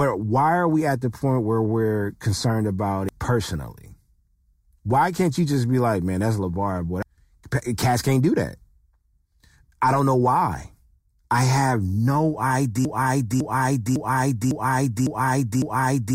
but why are we at the point where we're concerned about personally? Why can't you just be like, man, that's LaVar, boy, Cats can't do that. I don't know why. I have no idea